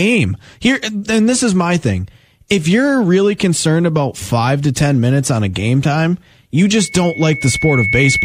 game. Here, and this is my thing. If you're really concerned about five to ten minutes on a game time, you just don't like the sport of baseball.